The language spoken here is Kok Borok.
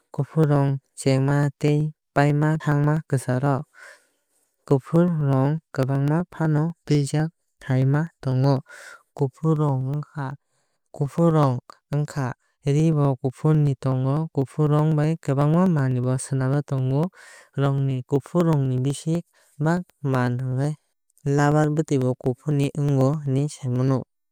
Kufur rong chengma tei paima thangma kwcharo fufur rong kwbangma faano tuijak hai ma tongo. Kufur rong kufur ron ongkha ree bo kufur ni tongo. Kufur rong bai kwbangma manwui bo swnamjag tongo. Rubber bwtui bo kufur rong ongo hinui sai mano.